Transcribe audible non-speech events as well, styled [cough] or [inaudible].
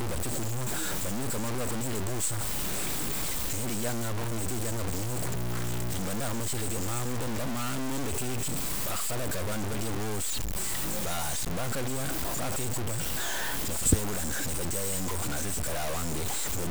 vadzye kungwaa, vangw [hesitation] amalwa ako nende busaa, neli changaa vakunywechaa echangaa vangweku, nemba ndakamala [hesitation] nende keki vakakhalaga vandu valye vosi. Baas vakalya vakeguta nekhusevulana ne vadzya hengo nasye sikala awange. Mbezaa